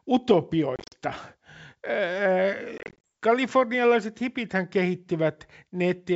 utopioista. Äh, Kalifornialaiset hipithän kehittivät nettiä